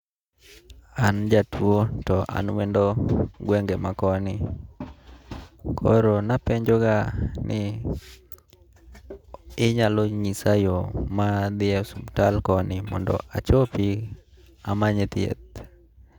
An jatuo to an wendo gwenge ma koni. Koro napenjo ga ni inyalo nyisa yo madhi osuptal koni mondo achopi amanye thieth.